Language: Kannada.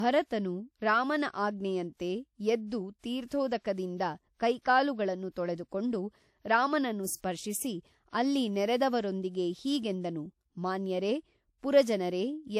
ಭರತನು ರಾಮನ ಆಜ್ಞೆಯಂತೆ ಎದ್ದು ತೀರ್ಥೋದಕದಿಂದ ಕೈಕಾಲುಗಳನ್ನು ತೊಳೆದುಕೊಂಡು ರಾಮನನ್ನು ಸ್ಪರ್ಶಿಸಿ ಅಲ್ಲಿ ನೆರೆದವರೊಂದಿಗೆ ಹೀಗೆಂದನು ಮಾನ್ಯರೆ ಪುರಜನರೇ